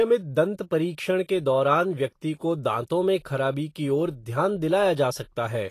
नियमित दंत परीक्षण के दौरान व्यक्ति को दाँतों में खराबी की ओर ध्यान दिलाया जा सकता है।